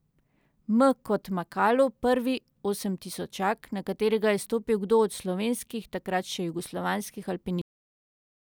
M kot Makalu, prvi osemtisočak, na katerega je stopil kdo od slovenskih, takrat še jugoslovanskih alpinistov.